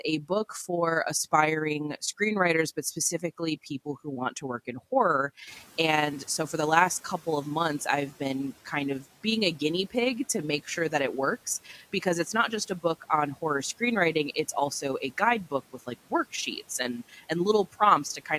a book for aspiring screenwriters, but specifically people who want to work in horror. And so for the last couple of months, I've been kind of being a guinea pig to make sure that it works because it's not just a book on horror screenwriting, it's also a guidebook with like worksheets and and little prompts to kind